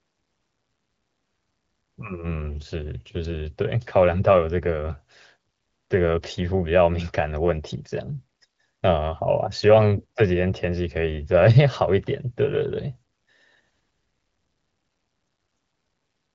嗯，是，就是对，考量到有这个这个皮肤比较敏感的问题，这样，嗯，好啊，希望这几天天气可以再 好一点，对对对，